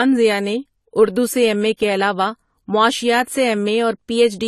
خان ضیاء نے ارو سے یم اے کے علاوہ معاشیات سے یم اے اور پی یچ ڈی